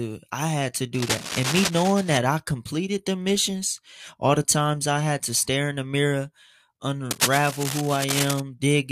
I had to do that. And me knowing that I completed the missions, all the times I had to stare in the mirror, unravel who I am, dig